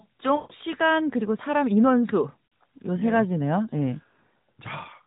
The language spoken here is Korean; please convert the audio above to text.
업종, 시간 그리고 사람 인원수 요세 네. 가지네요. 예. 네. 자,